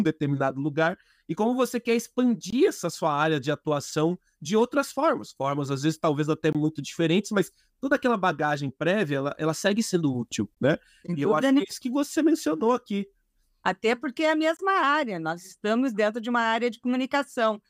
determinado lugar. E como você quer expandir essa sua área de atuação de outras formas, formas às vezes talvez até muito diferentes, mas toda aquela bagagem prévia, ela, ela segue sendo útil, né? Sem e eu acho que é isso que você mencionou aqui. Até porque é a mesma área, nós estamos dentro de uma área de comunicação